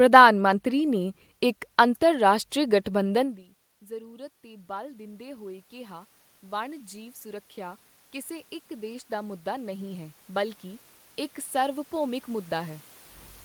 ਪ੍ਰਧਾਨ ਮੰਤਰੀ ਨੇ ਇੱਕ ਅੰਤਰਰਾਸ਼ਟਰੀ ਗਠਬੰਧਨ ਦੀ ਜ਼ਰੂਰਤ ਤੇ ਬਲ ਦਿੰਦੇਹੋਏ ਕੀਹਾ, ਵਣ ਜੀਵ ਸੁਰੱਖਿਆ ਕਿਸੇ ਇੱਕ ਦੇਸ਼ ਦਾ ਮੁੱਦਾ ਨਹੀਂ ਹੈ, ਬਲਕਿ ਇੱਕ ਸਰਵਭੌਮਿਕ ਮੁੱਦਾ ਹੈ।